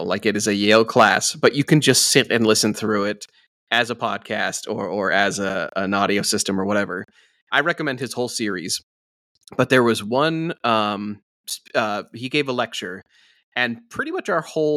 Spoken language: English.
Like it is a Yale class, but you can just sit and listen through it as a podcast or or as a an audio system or whatever. I recommend his whole series, but there was one. Um, uh, he gave a lecture, and pretty much our whole